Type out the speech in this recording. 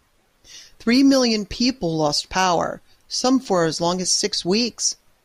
Three million people lost power, some for as long as six weeks.